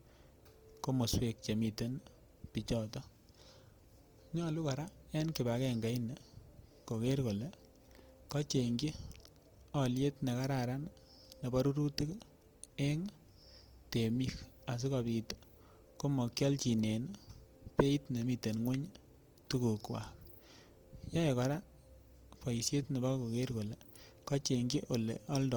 komoswek chemiten pichoto, nyalu kora en kibekengeini koker kole kachengchi alyet ne kararan ii nebo rurutik ii eng temik, asikobit ii komakiolchinen beit nemi nguny ii tukukwak, yoe kora boisiet nebo koker kole kachengchi ole